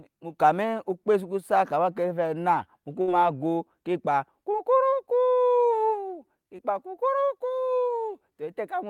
kmi okpe suku sat kani a ke fe anna muku ma go oko koro okoo ekaa ko koro koooo tɔ o teka mu